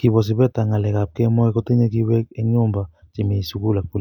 Kibo sipeta ak ng'alekak kemoi kotinye kiwek en nyomba chemi mi sugul ak